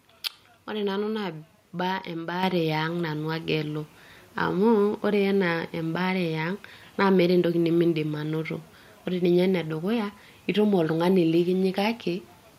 Ore nanu naa emb embaare eang nanu agelu amuu ore ena embaare eang na meeta entoki nimiindim ainoto ,ore nye enedukuya, itum oltungani likinyikaki